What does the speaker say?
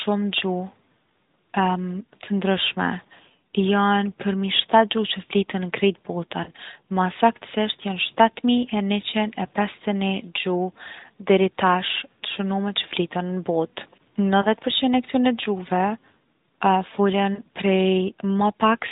shumë gjuhë t’ndryshme. Jon përmi 7 gjuhë që fliten n’krejt botën, ma saktsisht jon 7 mijë e 100 e 51 gjuhë deri tash t’shënume që fliten n’botë. 90% e ktyne gjuhëve folen prej ma pak